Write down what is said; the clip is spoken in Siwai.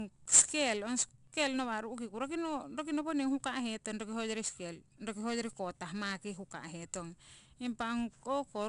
skel, ong skel nawa' ru'kiku roki no roki nowonig huka' hetong, roki hoyori maki kotah huka'hetong. Impa ong o'ko